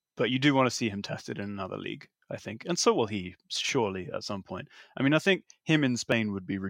but you do want to see him tested in another league, I think, and so will he surely at some point. I mean, I think him in Spain would be